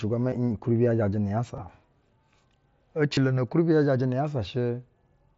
gwa maa iiƞ ukwuribi ya zhajɛ nu-unyasa. Ecilo na ukwuriba ya zhajɛ nu-unyasa shɛɛ,